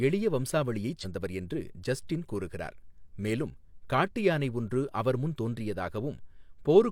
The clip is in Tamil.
எளிய வம்சாவளியைச் சேர்ந்தவர் என்று ஜஸ்டின் கூறுகிறார், மேலும் காட்டு யானை ஒன்று அவர்முன் தோன்றியதாகவும், போருக்கு